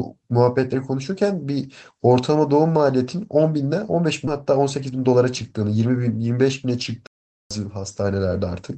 bu muhabbetleri konuşurken bir ortalama doğum maliyetin 10 binle 15 bin hatta 18 bin dolara çıktığını, 20 bin, 25 bine çıktığını bazı hastanelerde artık